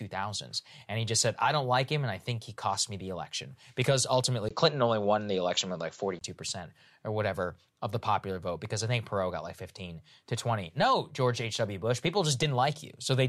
2000s, and he just said, I don't like him, and I think he cost me the election. Because ultimately, Clinton only won the election with like 42% or whatever of the popular vote, because I think Perot got like 15 to 20. No, George H.W. Bush, people just didn't like you, so they